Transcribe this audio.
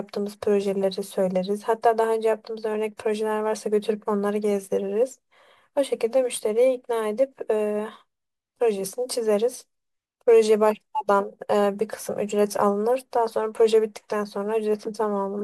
yaptığımız projeleri söyleriz. Hatta daha önce yaptığımız örnek projeler varsa götürüp onları gezdiririz. O şekilde müşteriyi ikna edip e, projesini çizeriz. Proje başlamadan e, bir kısım ücret alınır. Daha sonra proje bittikten sonra ücretin tamamını